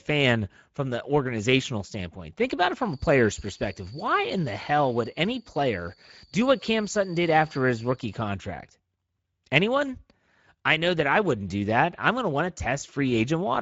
fan from the organizational standpoint. Think about it from a player's perspective. Why in the hell would any player do what Cam Sutton did after his rookie contract? Anyone? I know that I wouldn't do that. I'm going to want to test free agent waters.